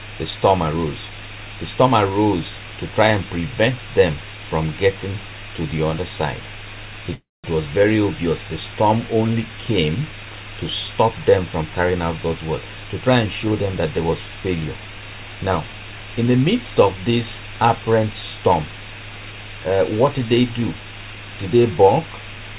the storm arose. The storm arose to try and prevent them from getting to the other side. It was very obvious the storm only came to stop them from carrying out God's word, to try and show them that there was failure. Now, in the midst of this apparent storm, uh, what did they do? Did they balk?